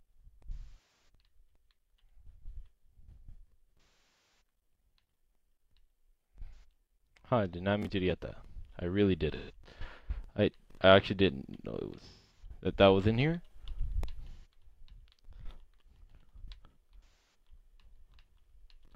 Huh, I did not mean to get that. I really did I I actually didn't know it was that that was in here.